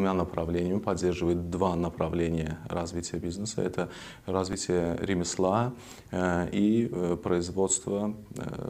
направлениями, поддерживает два направления развития бизнеса. Это развитие ремесла э, и производство